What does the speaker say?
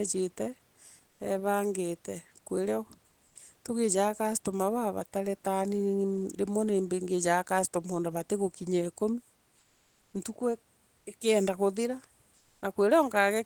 eejite eebangite. Kwirio twijaa customer babalore tani rimwe ni mbigijaa customer batigukinya ikumi. ntuku ikienda kuthira. na kwirio nkagea